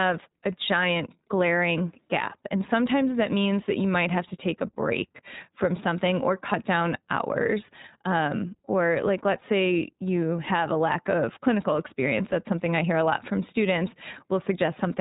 have a giant glaring gap. And sometimes that means that you might have to take a break from something or cut down hours. Um, or, like, let's say you have a lack of clinical experience. That's something I hear a lot from students. We'll suggest something